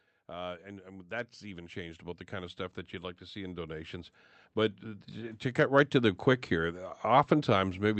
Uh, and, and, that's even changed about the kind of stuff that you'd like to see in donations. But to cut right to the quick here, oftentimes maybe